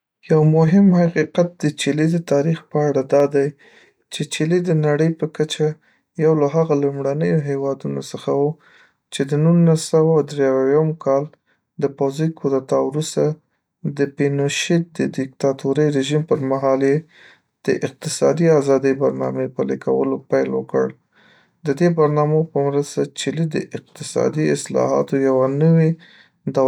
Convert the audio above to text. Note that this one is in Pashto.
یو مهم حقیقت د چیلي د تاریخ په اړه دا دی چې چیلي د نړۍ په کچه یو له هغو لومړنیو هېوادونو څخه و چې د نولس سوه دري اویاوم کال د پوځي کودتا وروسته د پینوشېت د دیکتاتوري رژیم پر مهال یې د اقتصادي ازادي برنامې پلي کولو پیل وکړ. د دې برنامو په مرسته، چیلي د اقتصادي اصلاحاتو یوه نوې